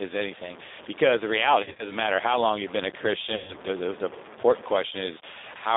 as anything. Because the reality is, it doesn't matter how long you've been a Christian. The, the, the important question is, how